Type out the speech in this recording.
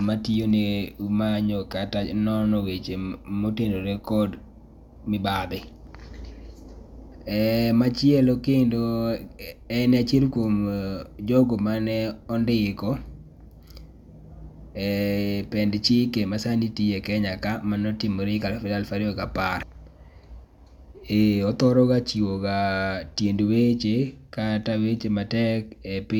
ma tiyo ne manyo kata nono weche ma otenre kod mibadhi. Machielo en achiel kuom jogo ma ne ondiko e pend chike ma sa ni tiyo e Kenya kae mane otimre e higa mar aluf ariyo ga apar. Ee othore ga chiwo ga tiend weche kata weche matek e